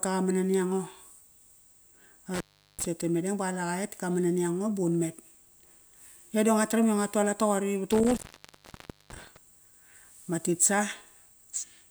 qaman nani ango. Qri set e Madang ba qaleqa et ka man naniango ba unmet. E da ngua taram i ngua tualat toqori ma teacher.